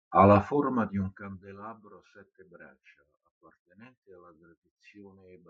Ha la forma di un candelabro a sette braccia, appartenente alla tradizione